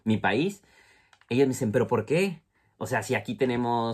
mi país, ellos me dicen, pero ¿por qué? O sea, si aquí tenemos